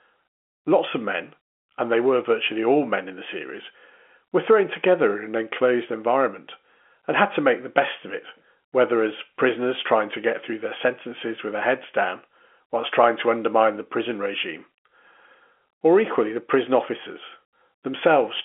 Lots of men, and they were virtually all men in the series, were thrown together in an enclosed environment and had to make the best of it, whether as prisoners trying to get through their sentences with their heads down, whilst trying to undermine the prison regime, or equally the prison officers, themselves